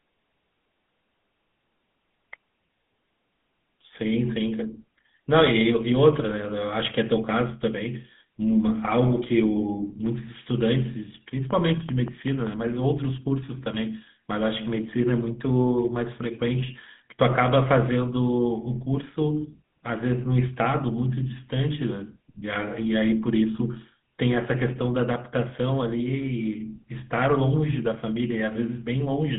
Sim, sim, cara. Não, e, e outra, né? Eu acho que é teu caso também, uma- algo que o, muitos estudantes, principalmente de medicina, né? Mas outros cursos também, mas acho que medicina é muito mais frequente, que tu acaba fazendo o curso, às vezes, num estado muito distante, né? E, a- e aí, por isso, tem essa questão da adaptação ali, e estar longe da família, e às vezes bem longe,